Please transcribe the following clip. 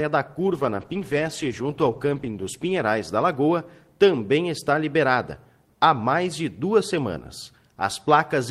da Curva, na Pinveste, junto ao camping dos Pinheirais da Lagoa, também está liberada há mais de duas semanas. As placas